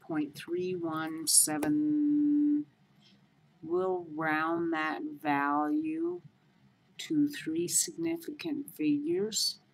0.317. We'll round that value to three significant figures,